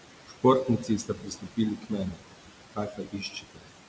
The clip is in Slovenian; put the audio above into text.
Športnici sta pristopili k meni: "Kaj pa iščete?